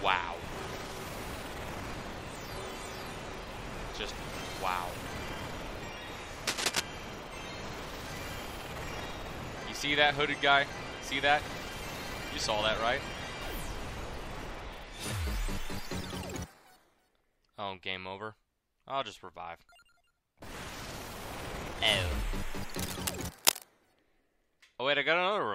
Wow. Just wow. You see that hooded guy? See that? You saw that, right? Oh, game over. I'll just revive. Oh. Oh wait, I got another